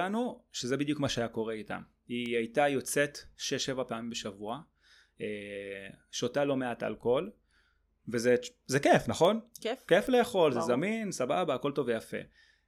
שלנו, שזה בדיוק מה שהיה קורה איתה. היא הייתה יוצאת 6-7 פעמים בשבוע, אה, שותה לא מעט אלכוהול, וזה זה כיף, נכון? כיף. כיף לאכול, זה זמין, סבבה, הכל טוב ויפה.